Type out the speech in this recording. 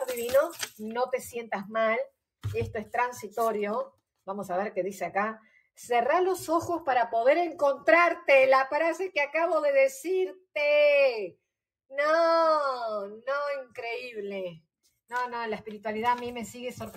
divino, no te sientas mal, esto es transitorio. Vamos a ver qué dice acá. Cerrar los ojos para poder encontrarte. La frase que acabo de decirte. No, no, increíble. No, no, la espiritualidad a mí me sigue